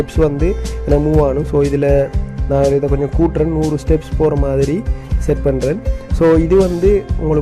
steps வந்து நான் move ஆகணும் ஸோ இதில் நான் இதை கொஞ்சம் கூட்டுறேன் நூறு ஸ்டெப்ஸ் போகிற மாதிரி செட் பண்ணுறேன் ஸோ இது வந்து